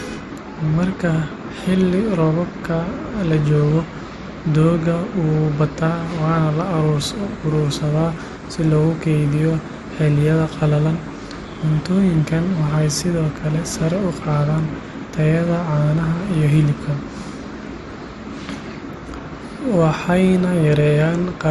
Marka xilli roobaadka la joogo, doogga wuu bataa waana la urursadaa si loogu kaydiyo xilliyada qalalan. Cuntooyinkan waxay sidoo kale sare u qaadaan tayada caanaha iyo hilibka, waxayna yareeyaan